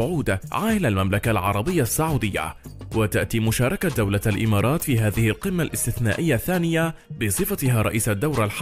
سعود عائل المملكة العربية السعودية وتأتي مشاركة دولة الإمارات في هذه القمة الاستثنائية الثانية بصفتها رئيس الدورة